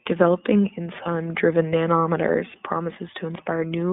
Developing enzyme-driven nanomotors promises to inspire new